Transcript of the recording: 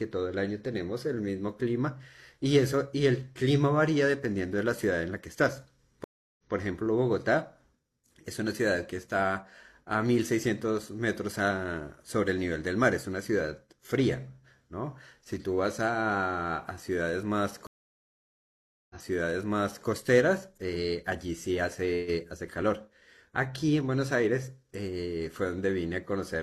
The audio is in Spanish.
que todo el año tenemos el mismo clima y eso, y el clima varía dependiendo de la ciudad en la que estás. Por ejemplo, Bogotá. Es una ciudad que está a 1600 metros a- sobre el nivel del mar. Es una ciudad fría, ¿no? Si tú vas a, a ciudades más costeras, eh, allí sí hace, hace calor. Aquí en Buenos Aires eh, fue donde vine a conocer